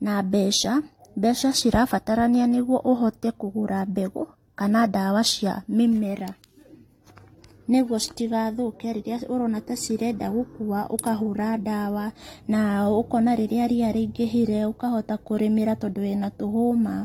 na mbeca. Mbeca cirabatarania nĩguo ũhote kũgũra mbegũ kana ndawa cia mĩmera nĩguo citigathũke, rĩrĩa ũrona ta cirenda gũkua ũkahũra ndawa na ũkona rĩrĩa ria rĩingĩhire ũkahota kũrĩmĩra tondũ wĩna tũhũma.